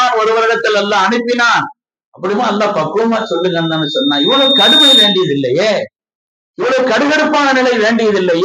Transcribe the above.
ஒருவரிடத்தில் எல்லாம் அனுப்பினான் அப்படிமா அல்ல பக்குவமா சொல்லுங்கன்னு சொன்னா இவ்வளவு கடுமை வேண்டியது இல்லையே இவ்வளவு கடுகடுப்பான நிலை வேண்டியது இல்லையே